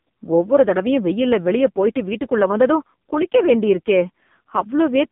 ஒவ்வொரு தடவையும் வெயில்ல வெளியே போய்ட்டு வீட்டுக்குள்ள வந்ததும், குளிக்கவேண்டி இருக்கே... அவ்ளோ வேர்த்து